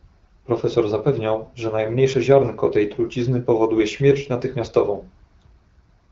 "Profesor zapewniał, że najmniejsze ziarnko tej trucizny powoduje śmierć natychmiastową."